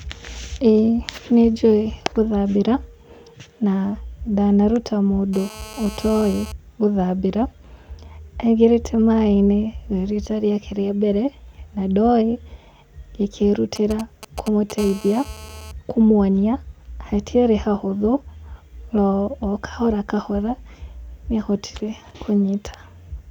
Ĩĩ nĩ njũĩ gũthambĩra, na ndanaruta mũndũ atoĩ gũthambira aingĩrĩte maaĩ-inĩ rĩ rita rĩake rĩa mbere, na ndoi, ngĩkĩĩrutĩra kũmũteithia, kũmuonia, hatiarĩ hahũthũ no okahora okahora nĩ ahotire kũnyita.